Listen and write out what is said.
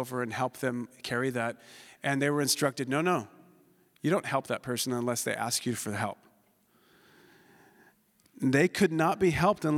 over and help them carry that. And they were instructed no, no, you don't help that person unless they ask you for help. They could not be helped